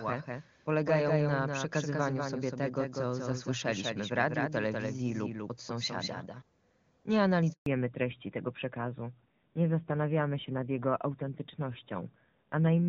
błahe, polegają na przekazywaniu sobie tego, co zasłyszeliśmy w radiu, telewizji lub od sąsiada. Nie analizujemy treści tego przekazu, nie zastanawiamy się nad jego autentycznością, a najmniej